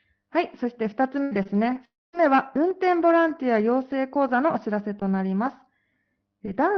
はい、はい、そして二つ目ですね。目は、運転ボランティア養成講座のお知らせとなります。第